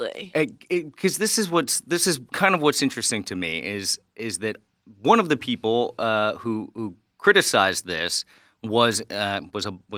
Because this is what's this is kind of what's interesting to me is is that one of the people uh, who who criticized this was uh, was a was